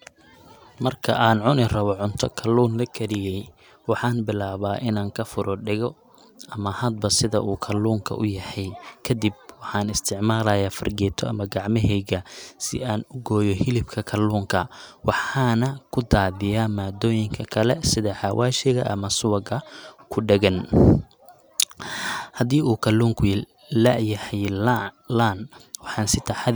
Marka aan cuni rabo ,cunta kalluun la kariyey, waxaan bilaabaa inaan ka furo dhego ama hadba sida uu kalluunka u yahay. Kadib, waxaan isticmaalayaa fargeeto ama gacmahayga si aan u gooyo hilibka kalluunka, waxaana ku daadiyaa maaddooyinka kale sida xawaashiga ama subagga ku dheggan. Haddii uu kalluunku laayahay laan, waxaan si taxadar